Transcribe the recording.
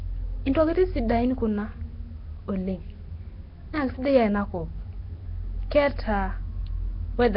inatoki sidain kuna oleng na kesidai enakop keeta[ca] weather